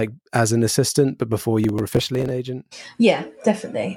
like as an assistant, but before you were officially an agent. Yeah, definitely,